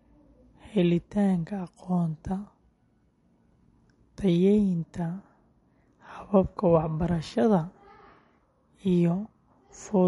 helitaanka aqoonta, tayeynta hababka waxbarasho, iyo